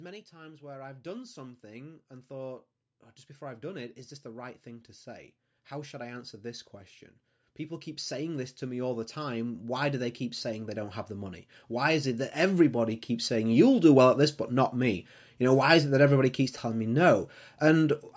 many times where I've done something and thought, oh, just before I've done it, is this the right thing to say? How should I answer this question? People keep saying this to me all the time. Why do they keep saying they don't have the money? Why is it that everybody keeps saying, you'll do well at this, but not me? You know, why is it that everybody keeps telling me no? And